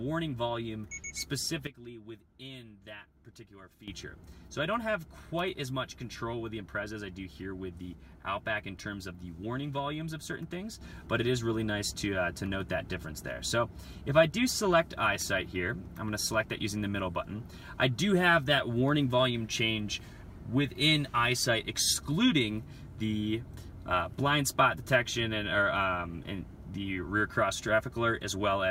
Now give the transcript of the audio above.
warning volume specifically within that particular feature. So I don't have quite as much control with the Impreza as I do here with the Outback in terms of the warning volumes of certain things, but it is really nice to, uh, to note that difference there. So if I do select eyesight here, I'm gonna select that using the middle button. I do you have that warning volume change within eyesight, excluding the uh, blind spot detection and, or, um, and the rear cross traffic alert as well